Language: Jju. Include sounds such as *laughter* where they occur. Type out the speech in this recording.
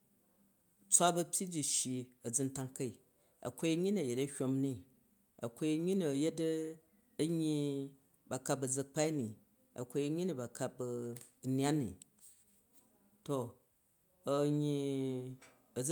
*hesitation* tswa bapyyi ji shyi aʒuntakai, akwai amuyyi nu a yet ahyom ni akwal amyyi nu a yet amyyi nu ba kap aʒakpai ni akwai anyyi nu ba kap u nyaap ni. To anyyi